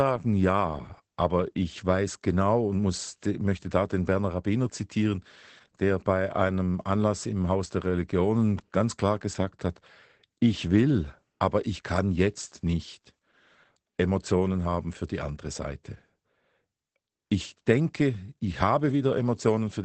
sagen, ja. Aber ich weiß genau und muss, möchte da den Werner Rabbiner zitieren, der bei einem Anlass im Haus der Religionen ganz klar gesagt hat, ich will, aber ich kann jetzt nicht Emotionen haben für die andere Seite. Ich denke, ich habe wieder Emotionen für